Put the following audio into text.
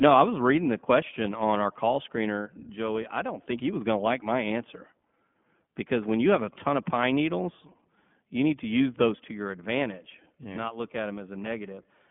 know. I was reading the question on our call screener, Joey. I don't think he was going to like my answer because when you have a ton of pine needles, you need to use those to your advantage, yeah. not look at them as a negative.